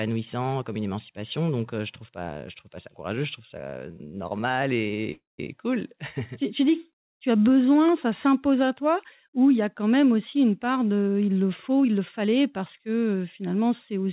épanouissant comme une émancipation donc euh, je trouve pas je trouve pas ça courageux je trouve ça normal et cool tu, dis tu as besoin ça s'impose à toi ou il y a quand même aussi une part de il le faut il le fallait parce que finalement c'est